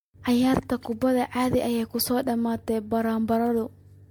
Ciyaarta kubadda cagta ayaa kusoo dhamaatay barbaro.